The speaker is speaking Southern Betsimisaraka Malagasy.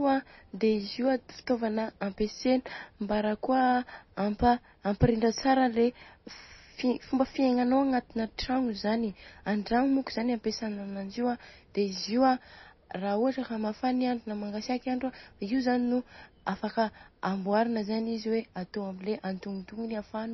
an dia fitôvana ampiasaina mbarakôa an ampalibe ampirindra tsara le fomba fiegnanô agnatina tragno zany. Andragno moko zany ampiasaina ananjy io a dia izy io a raha ohatra ka mafana i andro na mangatsiaka i andro an dia io zany no afaka amborina zany izy hoe atô amle antognontognony afahana